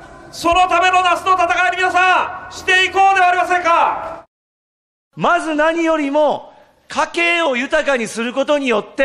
そのための夏の戦いに皆さんしていこうではありませんかまず何よりも家計を豊かにすることによっ